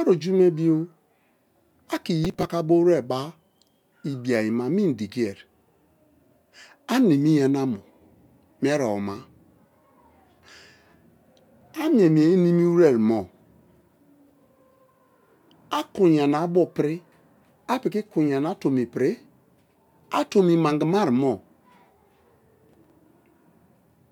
Ari ojumebio ake̱ iyi̱ paka bowere, ba ibiayina mie indiki ye, animiyanamo mie ereboma amiemieye nimiweremo, a kun ya abu piri a piki kun yana tomi piri a tomi mangimarimo